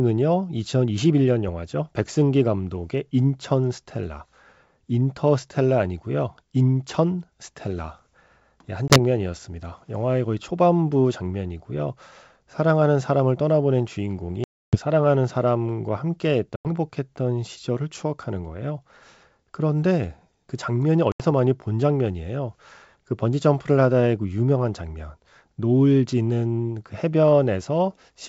오프닝은요. 2021년 영화죠. 백승기 감독의 인천 스텔라. 인터스텔라 아니고요. 인천 스텔라. 예, 한 장면이었습니다. 영화의 거의 초반부 장면이고요. 사랑하는 사람을 떠나보낸 주인공이 사랑하는 사람과 함께했던 행복했던 시절을 추억하는 거예요. 그런데 그 장면이 어디서 많이 본 장면이에요. 그 번지 점프를 하다의 그 유명한 장면. 노을 지는 그 해변에서